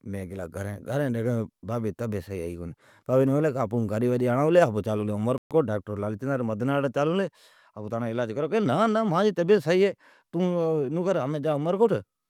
مین آلا گھرین ڈیکھی تو بابی جی طبعیت صحیح کونی۔ بابین کیلی چالون ڈاکٹر مدناٹھ ٹیسٹا بیسٹا کرائون کی نانا مانجی طبعیت صحیح ہے تون